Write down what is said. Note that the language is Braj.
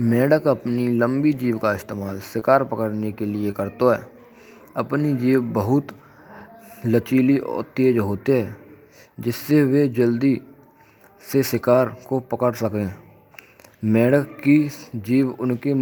Medak apane lambee jiv ka istamaal shikaar pakadane ke lie karto hai. Apane jiv bahut tej aur lachhilee hoat hai. Jisee ve jaldee se shikaar ko pakad saken. Medak ke jeev unake